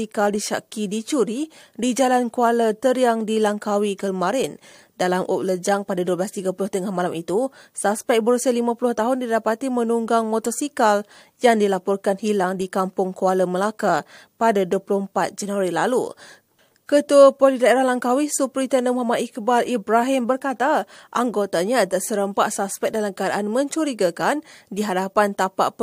motosikal disyaki dicuri di Jalan Kuala Teriang di Langkawi kemarin. Dalam Up Lejang pada 12.30 tengah malam itu, suspek berusia 50 tahun didapati menunggang motosikal yang dilaporkan hilang di Kampung Kuala Melaka pada 24 Januari lalu. Ketua Polis Daerah Langkawi, Supritenda Muhammad Iqbal Ibrahim berkata, anggotanya serempak suspek dalam keadaan mencurigakan di hadapan tapak